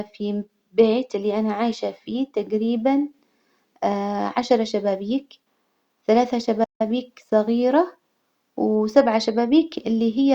في البيت اللي أنا عايشة فيه تجريبا عشرة شبابيك، ثلاثة شبابيك صغيرة، وسبعة شبابيك اللي هي